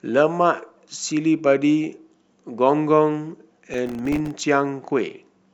Lemak Cili Padi Gong Gong and Min Chiang Kueh